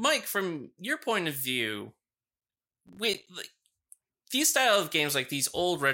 Mike from your point of view with like, these style of games like these old